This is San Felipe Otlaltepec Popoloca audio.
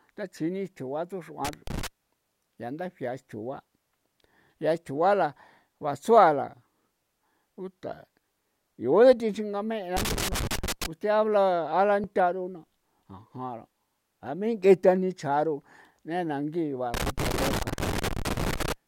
tatsjini tsu'ua tsuxr'uan yaa nda b'ia chugua yaa chugua la ba tsua la uta yu thi chingame'e antru na usted habla a lantha' runa a jan ra' mee nk'e ta nichja ru ne na ngigua- popoloca